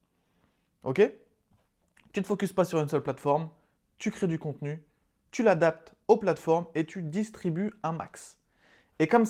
Ok Tu ne te focuses pas sur une seule plateforme, tu crées du contenu, tu l'adaptes aux plateformes et tu distribues un max. Et comme